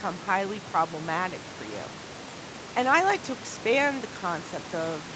highly problematic for you. And I like to expand the concept of